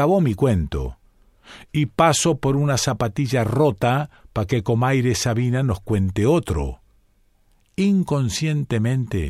acabó mi cuento. Y paso por una zapatilla rota para que Comaire Sabina nos cuente otro. Inconscientemente,